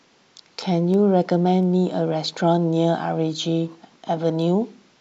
can you recommend me a restaurant near Avenue